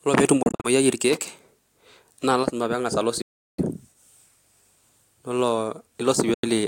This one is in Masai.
Ore pee etum olntamuoyiai irkek naa lasima pee eng'as alo sipitali yiolo elo sipitali